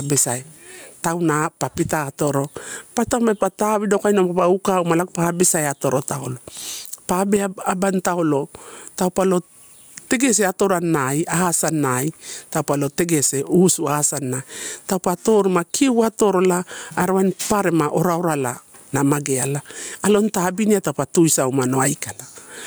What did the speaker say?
abesai tauna pa pita atoro. Papara taim pe tawidokaino pa ukauma, pa abesai atoro taula, pa abeabani taula, pautaulo tegese atoranai, asanai, taupa lo tegese usu asanai, taupa toruma kiu atorola are wanini paparema ora orala na mage ala alon ita abinia pa tuisau umano aikala.